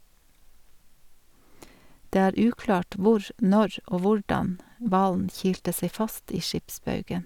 Det er uklart hvor, når og hvordan hvalen kilte seg fast i skipsbaugen.